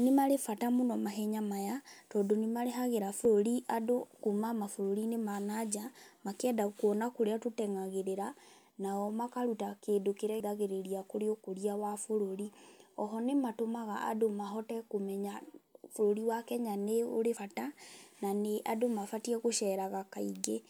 Nĩmarĩ bata mũno mahenya maya, tondũ nĩmarehagĩra bũrũri andũ kuma mabũrũri-inĩ ma nanja, makĩenda kuona kũrĩa tũteng'agĩrĩra, nao makaruta kĩndũ kĩrĩa gĩtaithagĩrĩria kũrĩ ũkũria wa bũrũri. Oho nĩmataithagĩrĩria andũ mahote kũmenya bũrũri wa Kenya nĩũrĩ bata, na andũ mabatiĩ gũceraga kaingĩ,